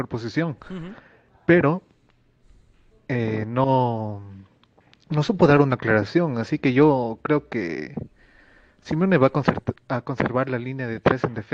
posición. Pero eh, no, no supo dar una aclaración, así que yo creo que Simone va a, conservar la línea de tres en